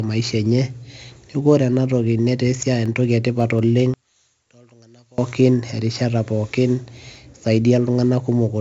maisha enye. neeku ore ena toki netaa esiai, entoki etipat oleng tooltung'anak pookin, erishata pokin, eisaidia iltunganak kumok